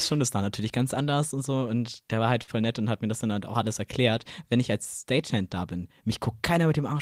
es schon, das war natürlich ganz anders und so. Und der war halt voll nett und hat mir das dann halt auch alles erklärt. Wenn ich als Stagehand da bin, mich guckt keiner mit dem Arsch